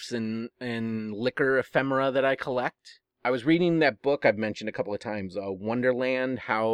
and and liquor ephemera that I collect. I was reading that book I've mentioned a couple of times, uh, Wonderland: How